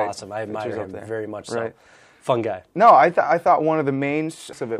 awesome. I admire Fincher's him very much. Right. So fun guy. No, I, th- I thought one of the main of it